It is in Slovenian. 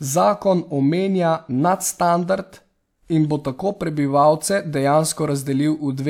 Zakon omenja nadstandard in bo tako prebivalce dejansko razdelil v